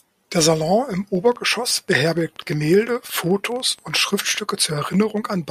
Der Salon im Obergeschoss beherbergt Gemälde, Fotos und Schriftstücke zur Erinnerung an